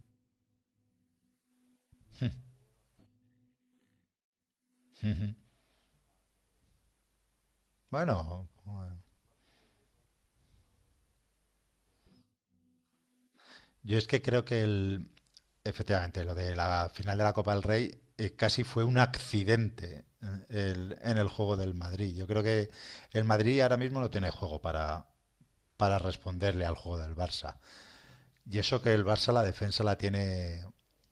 Bueno, bueno. yo es que creo que el, Efectivamente, lo de la final de la Copa del Rey eh, casi fue un accidente eh, el- en el juego del Madrid. Yo creo que el Madrid ahora mismo no tiene juego para, para responderle al juego del Barça. Y eso que el Barça la defensa la tiene